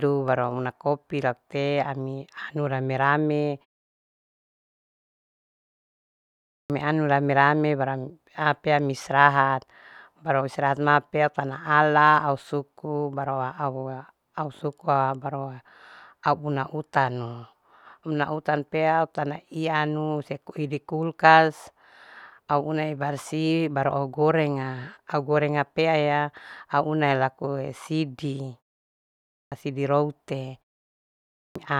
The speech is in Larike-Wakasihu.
baru au una kopi laku te baru ami anu rame-rame ami rame-rame baru ami ape, ami istirahat baru au istirahat ma pea ina ala au suku baru au una utanu una utan pea au tana ianu seku idi kulkas au una ibarsi baru au gorenga au gorenga pea iaya auuna laku sidi, sidi route ami